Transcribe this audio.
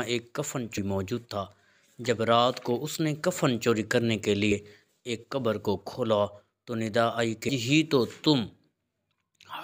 ایک کفن چور موجود تھا جب رات کو اس نے کفن چوری کرنے کے لیے ایک قبر کو کھولا تو ندا آئی کہ ہی تو تم